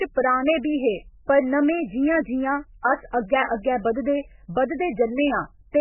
पराने बी हे पर नमें जि'यां जि'यां अस अग्गै अग्गै बधदे, बधदे जन्ने आं